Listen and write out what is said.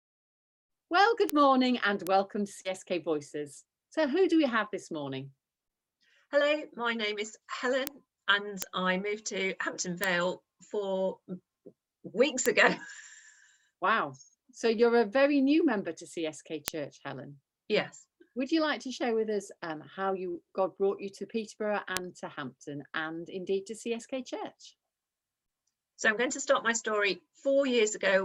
morning and welcome to CSK Voices. So who do we have this morning? Hello, my name is Helen and I moved to Hampton Vale four weeks ago. Wow. So you're a very new member to CSK Church, Helen. Yes. Would you like to share with us um, how you God brought you to Peterborough and to Hampton and indeed to CSK Church? So I'm going to start my story four years ago